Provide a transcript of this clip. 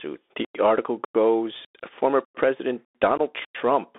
The article goes Former President Donald Trump